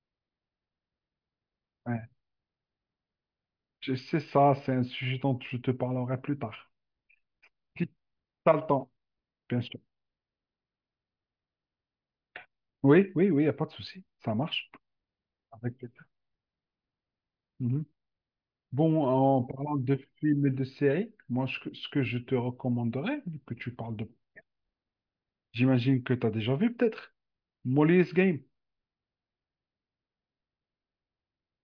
Ouais. Je sais ça, c'est un sujet dont je te parlerai plus tard. Si t'as le temps, bien sûr. Oui, oui, oui, il n'y a pas de souci. Ça marche. Avec plaisir. Mhm. Bon, en parlant de films et de séries, moi, ce que, ce que je te recommanderais, vu que tu parles de... J'imagine que tu as déjà vu peut-être. Molly's Game.